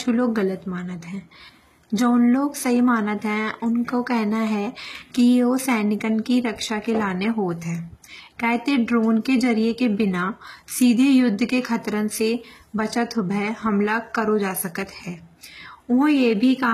लोग गलत मानत है। जौन लोग सही मानत है उनकों कहना है की यो सैनिकन की रक्षा के लिए होत है। काय ते डोने के जरिये के बिना सीधी युद्ध के खतरण से बचत भये हमला करो जा सकत है। ऊ ये भी